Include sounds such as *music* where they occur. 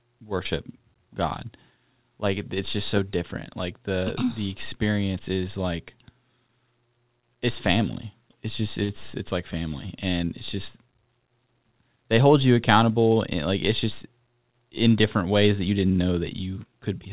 worship God. Like it's just so different. Like the *clears throat* the experience is like it's family. It's just it's it's like family and it's just they hold you accountable and eh, like it's just in different ways that you didn't know that you could be